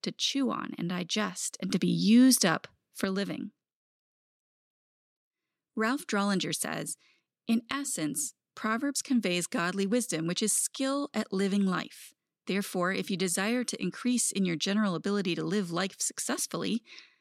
to chew on and digest, and to be used up for living. Ralph Drollinger says, in essence, Proverbs conveys godly wisdom, which is skill at living life. Therefore, if you desire to increase in your general ability to live life successfully,